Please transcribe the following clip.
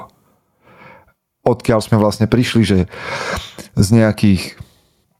odkiaľ sme vlastne prišli, že z nejakých